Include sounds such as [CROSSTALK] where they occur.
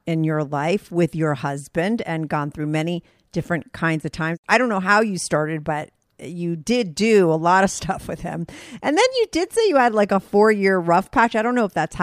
in your life with your husband and gone through many different kinds of times. I don't know how you started, but you did do a lot of [LAUGHS] stuff with him. And then you did say you had like a four year rough patch. I don't know if that's